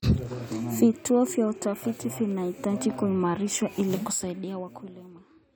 Vituo vya utafiti vinahitaji kuimarishwa ili kusaidia wakulima.